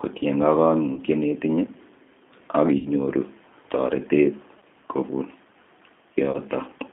kotienkei ak koimutiet netinye akinyoru toretet kobun yoto.